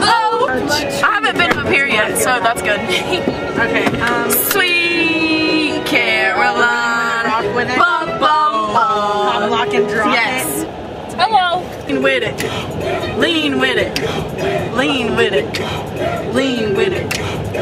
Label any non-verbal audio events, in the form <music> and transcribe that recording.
oh. I haven't been up here yet, so that's good. <laughs> okay. Um, Sweet Caroline. Bum, bum, bum. Lock and drop yes. It. Hello. Lean with it. Lean with it. Lean with it. Lean with it.